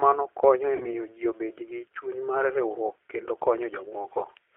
kamano konyo miyo ji obed gi chuny mar riwruok kendo konyo jomoko.